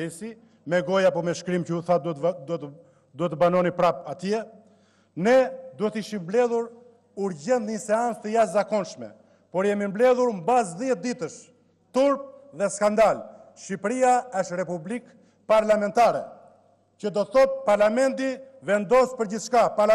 përgjesi, me goja apo me shkrim që u tha do të, do të, do të banoni prap atje, ne do të ishim bledhur urgjend një seans të jasë zakonshme, por jemi mbledhur në bazë 10 ditësh, turp dhe skandalë, Shqipëria është republikë parlamentare, që do thotë parlamenti vendosë për gjithë shka,